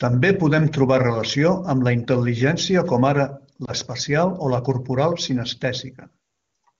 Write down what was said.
També podem trobar relació amb la intel·ligència com ara l'espacial o la corporal-cinestèsica.